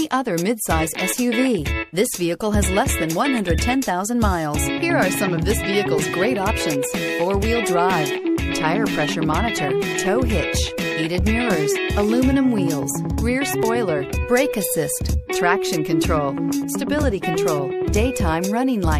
other midsize SUV. This vehicle has less than 110,000 miles. Here are some of this vehicle's great options. Four-wheel drive, tire pressure monitor, tow hitch, heated mirrors, aluminum wheels, rear spoiler, brake assist, traction control, stability control, daytime running